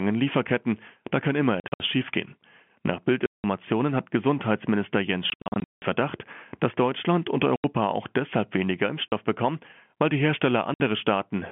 langen Lieferketten, da kann immer etwas schiefgehen. Nach Bildinformationen hat Gesundheitsminister Jens Spahn den Verdacht, dass Deutschland und Europa auch deshalb weniger Impfstoff bekommen, weil die Hersteller andere Staaten,